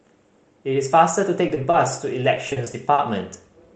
it is faster to take the bus to Elections Department